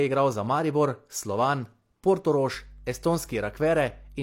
igral za Maribor, Slovan, Portorož, estonski Rakvere